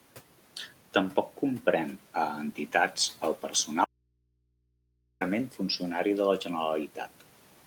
Tampoc comprén a entitats el personal íntegrament funcionari de la Generalitat.